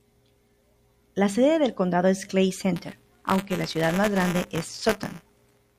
La sede del condado es Clay Center aunque la ciudad más grande es Sutton.